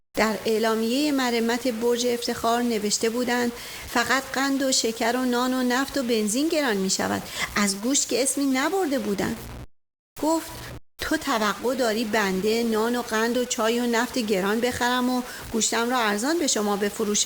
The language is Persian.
در اعلامیه مرمت برج افتخار نوشته بودند فقط قند و شکر و نان و نفت و بنزین گران می شود از گوشت که اسمی نبرده بودند گفت تو توقع داری بنده نان و قند و چای و نفت گران بخرم و گوشتم را ارزان به شما بفروشم